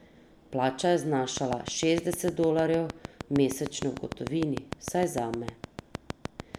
Plača je znašala šestdeset dolarjev mesečno v gotovini, vsaj zame.